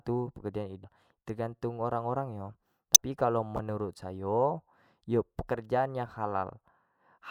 tu pekerjaan ideal, tergnatung orang-orang nyo, tapi menurut ayo yo pekerjaan yang halal,